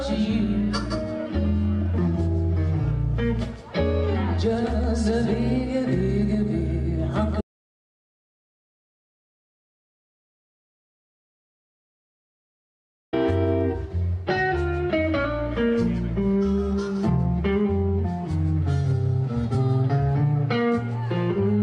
of you. Just a bigger, bigger, bigger hunk dynamic.